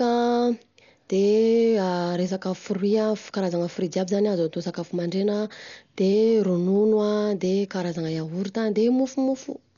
sambeka de resaka fruit an, karazana fruit jiaby zany azo atao sakafo mandregna, de ronono an, de karazana yaorta de mofomofo.